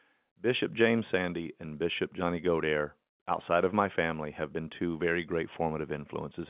Bishop James Sandy and Bishop Johnny Godair. outside of my family, have been two very great formative influences